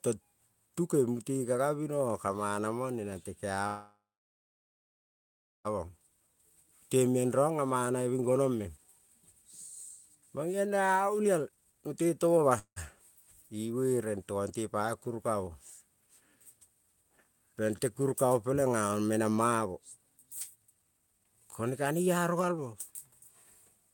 tong tuke mute ka gabinongo ka mana mone nante keamong, temieng rongea manabe bing gonong meng, mangeong na olial mute temoma ibuere tongte poi kurung ramo, tongte kurungkamo pelengea menangmamo, kone ka nearo galmo